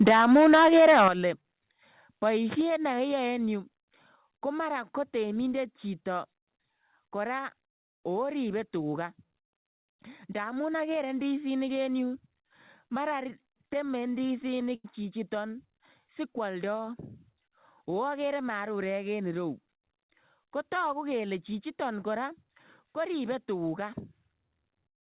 ndamun okere ole boishet ne oyoe en yu komara kotemindet chito koraa oribe tugaa ndamun okere indizinik en yu maran teme indizinik chichiton sikwoldo oo okere marurek en ireu kotogu kele chichiton koraa koribe tugaa.